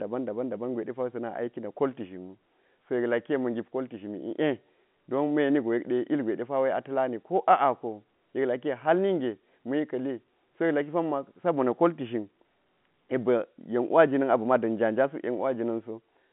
daban daban daban gwesa̱ na aki na kolti zhinwu soyek laki yekma̱ana kolti zhimi l'e don me yenigo yek dē ilgwe depawe a ta̱lani ko a akowu yek laki yek hal ninge ma̱yi ka̱li, so yek laki pamma sabo na kolti zhin yek yeu uwa jina̱n aba̱ ma da̱n nja nja suk yenuwa jina̱n so